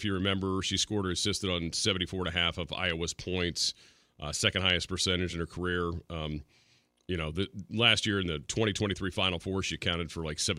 you remember, she scored or assisted on 74 and a half of Iowa's points uh, second highest percentage in her career. Um, you know, the, last year in the 2023 Final Four, she accounted for like